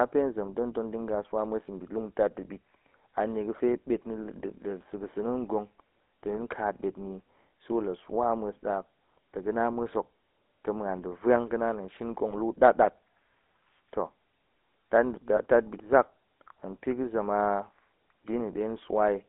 pe hen zem de tong dinga swa mues i bit lun tat di bit, a nie ga̱fe bet na̱ sa̱ ga̱ sa̱ na̱ ngong de kaat bet na̱ yi, so la swa mues ɗa tong ga̱ na mues hok tong muan de vwang ga̱ na̱ tong shin kong lu ɗat ɗat to tat-tat bit zak hen pi ga̱ zem a bi na̱ ɗe swa yi,